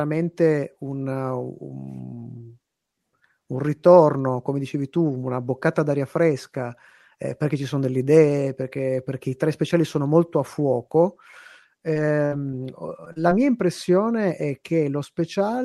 chiaramente un, un un ritorno, come dicevi tu, una boccata d'aria fresca, eh, perché ci sono delle idee, perché, perché, i tre speciali sono molto a fuoco. Eh, la mia impressione è che lo speciale